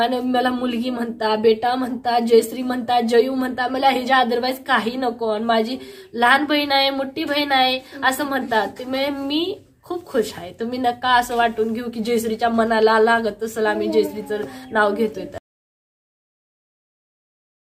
मला मुलगी म्हणता बेटा म्हणता जयश्री म्हणता जयू म्हणता मला ह्याच्या अदरवाईज काही नको आणि माझी लहान बहीण आहे मोठी बहीण आहे असं म्हणतात ते म्हणजे मी खूप खुश आहे तुम्ही नका असं वाटून घेऊ की जयश्रीच्या मनाला लागत तसं आम्ही जयश्रीचं नाव घेतोय तर